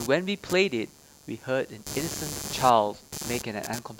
when we played it we heard an innocent child make an uncomplicated